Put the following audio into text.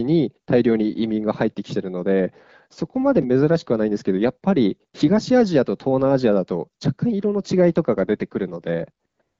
に大量に移民が入ってきてるので、そこまで珍しくはないんですけど、やっぱり東アジアと東南アジアだと若干色の違いとかが出てくるので、